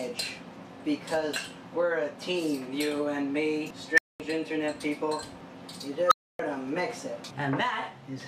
because we're a team, you and me, strange internet people. You just of mix it. And that is